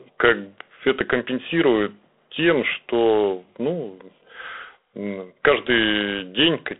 как это компенсирует тем, что ну, каждый день